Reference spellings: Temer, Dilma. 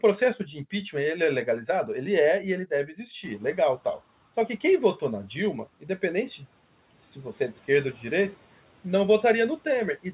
processo de impeachment, ele é legalizado? Ele é e ele deve existir, legal, tal. Só que quem votou na Dilma, independente se você é de esquerda ou de direita, não votaria no Temer. E